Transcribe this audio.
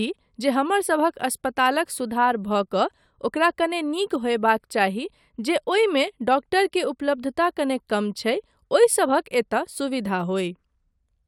छी जे हमरसभक अस्पतालक सुधार भऽ कऽ ओकरा कने नीक होयबाक चाही जे ओहिमे डॉक्टर के उपलब्धता कने कम छै ओहिसभक एतय सुविधा होय।